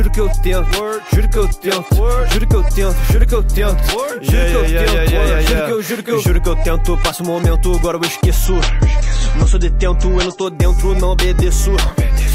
juro que eu tento, juro que eu tento, juro que eu tento, juro que eu tento, juro que eu tento, juro que eu, juro que eu, juro que eu tento, passo um momento, agora eu esqueço. Não sou detento, eu não tô dentro, não obedeço.